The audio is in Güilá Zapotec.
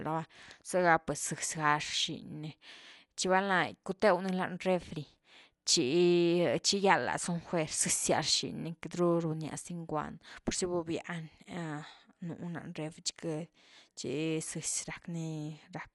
rava ni zega pues zëzy gá rxiñ ni chi valna cutew ni lañ refri chi-chi guiald lazu ni fuer, zezias rxiñ ni queity ru runias dini guand purzy vabiany nu ni lañ refri chi zëzy rack ni